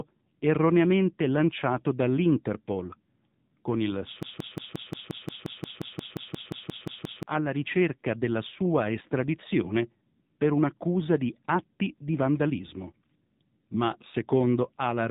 erroneamente lanciato dall'Interpol. Con il suo alla ricerca della sua estradizione per un'accusa di atti di vandalismo ma secondo al